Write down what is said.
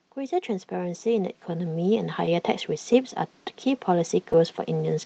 greater transparency in the economy and higher tax receipts are key policy goals for India's